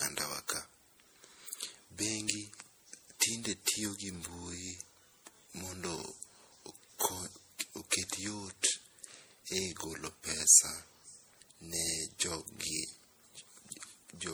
oganda wa ka. Bengi tinde tiyo gi mbui mondo okony oket yot ei golo pesa ne joggi jo